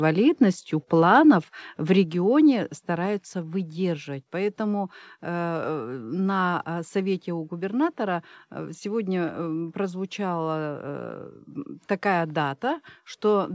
инвалидностью, планов в регионе стараются выдерживать. Поэтому э, на э, совете у губернатора сегодня эм, прозвучала такая дата, что